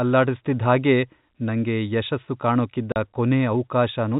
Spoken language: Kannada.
ಅಲ್ಲಾಡಿಸ್ತಿದ್ಹಾಗೇ ನಂಗೆ ಯಶಸ್ಸು ಕಾಣೋಕಿದ್ದ ಕೊನೇ ಅವ್ಕಾಶನೂ